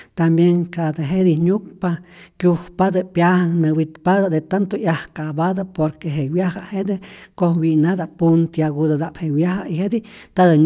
tambien katä jetij nyukpa kyujpatä, pyanhnäwitpatä de tanto 'yajka'patä, por que je wyaja' jete koj wyi'nata'p, puntiagudota'p je wyaja y jetij ntatä